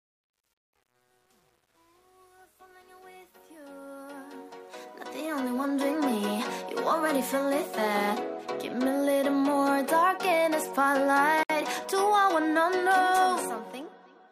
is you, ooh, ooh Falling with you Not the only one doing me You already feel it there Give me a little more dark in the spotlight Do I wanna know something?